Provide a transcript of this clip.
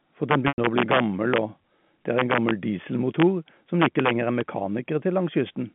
For den begynner å bli gammel, og det er en gammel dieselmotor som det ikke lenger er mekanikere til langs kysten.